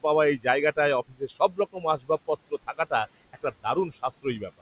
পাওয়া এই জায়গাটায় অফিসের সবরকম আসবাবপত্র থাকাটা একটা দারুণ সাশ্রয়ী ব্যাপার!